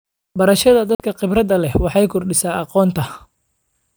Barashada dadka khibradda leh waxay kordhisaa aqoonta.